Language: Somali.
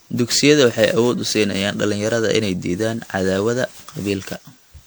Dugsiyada waxay awood u siinayaan dhalinyarada inay diidaan cadaawadda qabiilka.